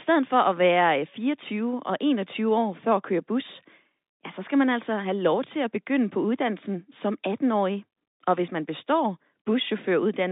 stedet for at være 24 øh, og 21 år før at køre bus, ja, så skal man altså have lov til at begynde på uddannelsen som 18-årig. Og hvis man består buschaufføruddannelsen,